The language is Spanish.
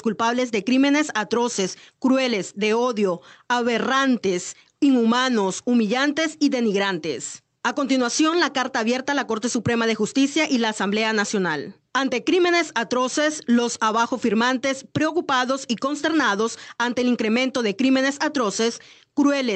culpables de crímenes atroces, crueles, de odio, aberrantes, inhumanos, humillantes y denigrantes. A continuación, la carta abierta a la Corte Suprema de Justicia y la Asamblea Nacional. Ante crímenes atroces, los abajo firmantes, preocupados y consternados ante el incremento de crímenes atroces, crueles,